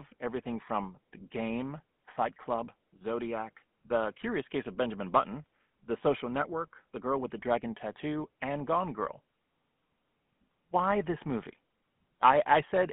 everything from The Game, Fight Club, Zodiac, The Curious Case of Benjamin Button, The Social Network, The Girl with the Dragon Tattoo, and Gone Girl. Why this movie? I, I said